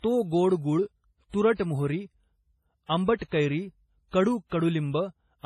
तो गोड गूळ, तुरट मोहरी, आंबट कैरी, कडू कडुलिंब